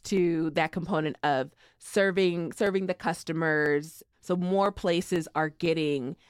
to that component of serving serving the customers so more places are getting